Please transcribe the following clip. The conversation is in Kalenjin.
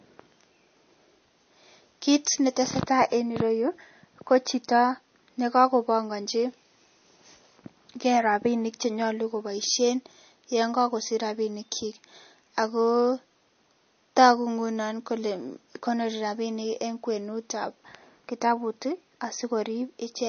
kit ne tesetai en iroyun, ko chito ne kakopanganchinke rabinik che nyolu koboisien yen kakosich rabinik chik, ako togu ng'unon kole konori rabinik en kwenut ab kitabut asikorib